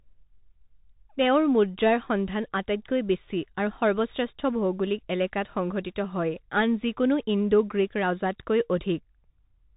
তেওঁৰ মুদ্ৰাৰ সন্ধান আটাইতকৈ বেছি আৰু সৰ্বশ্ৰেষ্ঠ ভৌগোলিক এলেকাত সংঘটিত হয় আন যিকোনো ইণ্ডো গ্ৰীক ৰজাতকৈ অধিক।